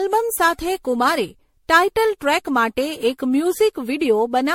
album સાથે કુમારે title track માટે એક મ્યુઝિક વીડિયો